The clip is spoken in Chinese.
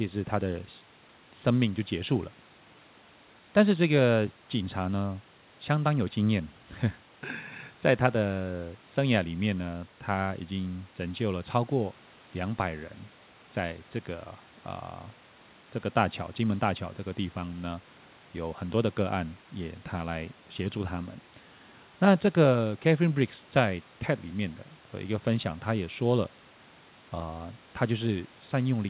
实他的生命就结束了。但是这个警察呢，相当有经验，在他的生涯里面呢，他已经拯救了超过两百人，在这个啊这个大桥金门大桥这个地方呢，有很多的个案，也他来协助他们。那这个 Catherine Briggs 在 TED 里面的呃一个分享，他也说了。啊，他就是善用聆